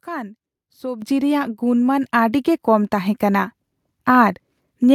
ᱫᱚᱠᱟᱱ ᱥᱚᱵᱽᱡᱤ ᱨᱮᱭᱟᱜ ᱜᱩᱱᱢᱟᱱ ᱟᱹᱰᱤᱜᱮ ᱠᱚᱢ ᱛᱟᱦᱮᱸᱠᱟᱱᱟ ᱟᱨ